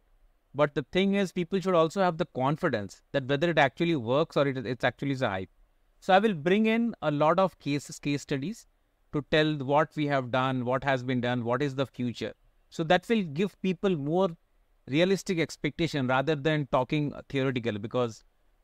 But the thing is, people should also have the confidence that whether it actually works or it, it's actually a hype. So I will bring in a lot of cases, case studies to tell what we have done, what has been done, what is the future. So that will give people more realistic expectation rather than talking theoretically because